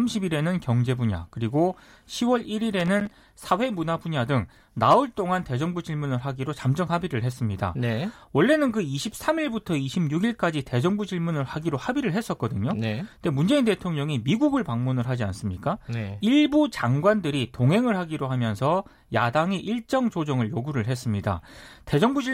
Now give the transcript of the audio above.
30일에는 경제 분야, 그리고 10월 1일에는 사회 문화 분야 등 나흘 동안 대정부 질문을 하기로 잠정 합의를 했습니다. 네. 원래는 그 23일부터 26일까지 대정부 질문을 하기로 합의를 했었거든요. 네. 근데 문재인 대통령이 미국을 방문을 하지 않습니까? 네. 일부 장관들이 동행을 하기로 하면서 야당이 일정 조정을 요구를 했습니다. 대정부